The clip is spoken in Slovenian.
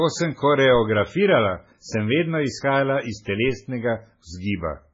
sem koreografirala, sem vedno izhajala iz telesnega vzgiba.